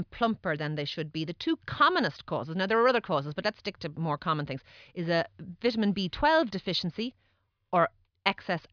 and plumper than they should be. The two commonest causes, now there are other causes, but let's stick to more common things, is a vitamin B12 deficiency or excess